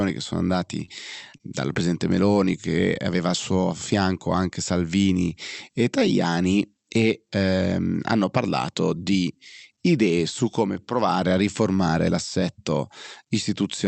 che sono andati dal presidente Meloni che aveva a suo fianco anche Salvini e Tajani e ehm, hanno parlato di idee su come provare a riformare l'assetto istituzionale